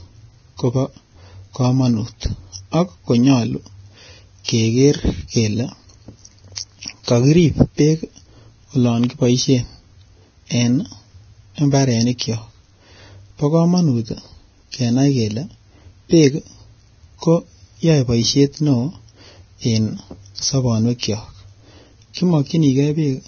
kobo kamanut ak konyolu keger kele kakirib bek olon kiboisien en mbarenikyok bo komonut kenai kele bek koyoe boisiet neo en sobonwekyok ki mokyinigei bek